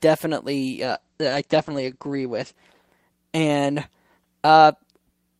definitely uh, that I definitely agree with, and uh,